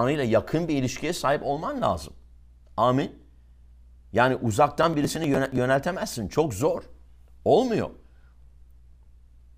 Tanrı'yla yakın bir ilişkiye sahip olman lazım. Amin. Yani uzaktan birisini yöneltemezsin. Çok zor. Olmuyor.